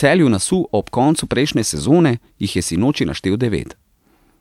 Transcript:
Celju nasul ob koncu prejšnje sezone, jih je sinoči naštel devet.